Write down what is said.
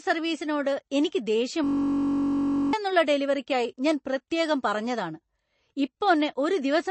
സർവീസിനോട് എനിക്ക് ദേഷ്യമുണ്ട്. പെട്ടെന്നുള്ള ഡെലിവറിക്കായി ഞാൻ പ്രത്യേകം പറഞ്ഞതാണ് , ഇപ്പോന്നെ ഒരു ദിവസം